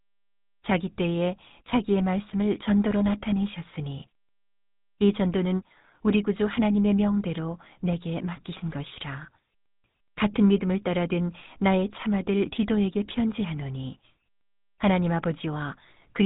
자기 때에 자기의 말씀을 전도로 나타내셨으니 이 전도는 우리 구주 하나님의 명대로 내게 맡기신 것이라. 같은 믿음을 따라 든 나의 참아들 디도에게 편지하노니 하나님 아버지와